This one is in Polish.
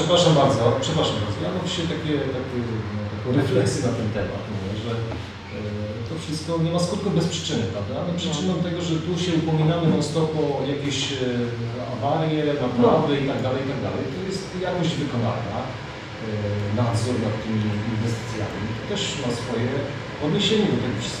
Przepraszam bardzo, przepraszam bardzo. Ja mam się takie, takie, taką na ten temat, mówię, że e, to wszystko nie ma skutku bez przyczyny, prawda? No przyczyną tego, że tu się upominamy non stop o jakieś e, awarie, naprawy no. i tak dalej, i tak dalej, to jest jakość wykonalna. E, nadzór nad tymi inwestycjami, to też ma swoje odniesienie do tego